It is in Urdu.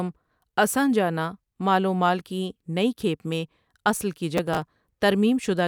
اساں جانا مال و مال کی نئی کھیپ میں اصل کی جگہ ترمیم شدہ